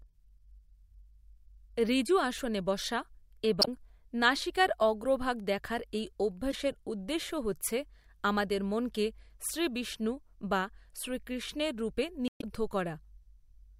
ঋজু আসনে বসা এবং নাসিকার অগ্রভাগ দেখার এই অভ্যাসের উদ্দেশ্য হচ্ছে আমাদের মনকে শ্রীবিষ্ণু বা শ্রীকৃষ্ণের রূপে নিবদ্ধ করা।